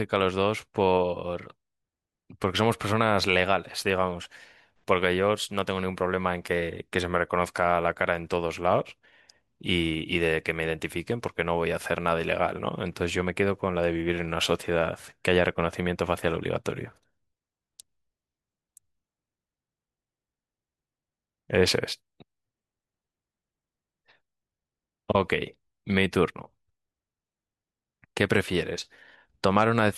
los dos por, porque somos personas legales, digamos. Porque yo s- no tengo ningún problema en que, que se me reconozca la cara en todos lados y, y de que me identifiquen porque no voy a hacer nada ilegal, ¿no? Entonces yo me quedo con la de vivir en una sociedad que haya reconocimiento facial obligatorio. Eso es. Ok, mi turno. ¿Qué prefieres? ¿Tomar una